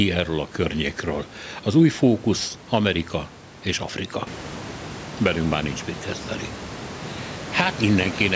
ki erről a környékről. Az új fókusz Amerika és Afrika. Velünk már nincs mit kezdeni. Hát innen kéne